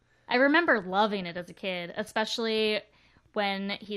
I remember loving it as a kid, especially when he's